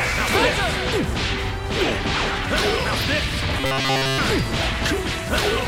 One more time!